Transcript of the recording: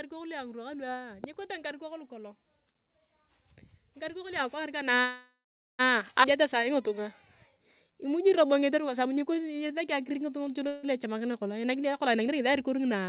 ngikarikok lua ngirwa kalua niote ngikarikok lukolong. Ngikarikor lua akwaar kanaa arau imujeta saii nyitunmga. Imuji robo ngesi kotere nyesaki akirik ngitunga luche lo echamikina kolong nakolong ainakia ngesi arikour ngina,